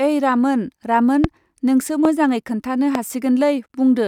ऐ रामोन रामोन नोंसो मोजाङै खोन्थानो हासिगोनलै बुंदो.